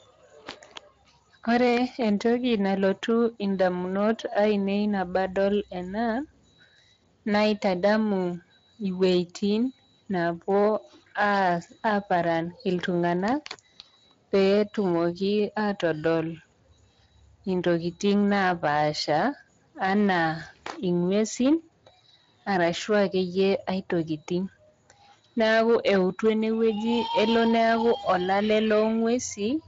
Ore entoki nalotu edamunot ainei tenadol ena naitamu ewuejitin napuo aparan iltung'ana petumoki atodol entokitin napashaa ena ng'uesi ashu kulie tokitin neeku ewutu enewueji elo neeku olale loo ng'uesi